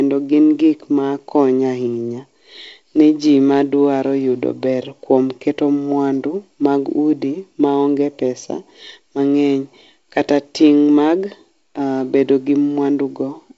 kendo gin gik makonyo ahinya ne ji madwaro yudo ber kuom keto mwandu mag udi maonge pesa mang'eny kata ting' mar bedo gi mwandu go